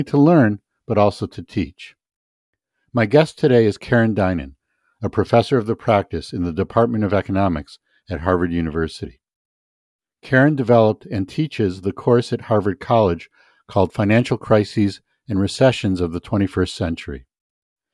to learn, but also to teach. My guest today is Karen Dynan, a professor of the practice in the Department of Economics at Harvard University. Karen developed and teaches the course at Harvard College called Financial Crises and Recessions of the 21st Century.